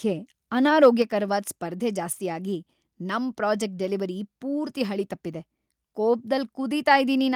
ಅನಾರೋಗ್ಯಕರ್ವಾದ್ ಸ್ಪರ್ಧೆ ಜಾಸ್ತಿ ಆಗಿ ನಮ್ ಪ್ರಾಜೆಕ್ಟ್ ಡೆಲಿವರಿ ಪೂರ್ತಿ ಹಳಿ ತಪ್ಪಿದೆ.. ಕೋಪ್ದಲ್ ಕುದೀತಾ ಇದೀನಿ